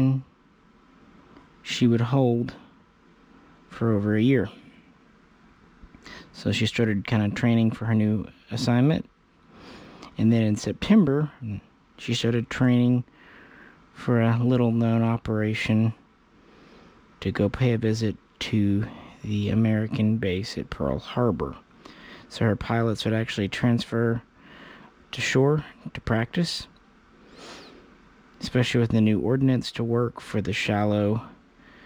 she would hold for over a year. So she started kind of training for her new assignment and then in September, she started training for a little known operation to go pay a visit to the American base at Pearl Harbor. So her pilots would actually transfer to shore to practice, especially with the new ordnance to work for the shallow